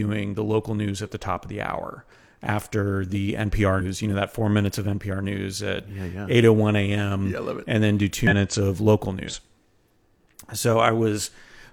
doing the local news at the top of the hour after the NPR news, you know, that four minutes of NPR news at yeah, yeah. 8.01 a.m. Yeah, and then do two minutes of local news. So I was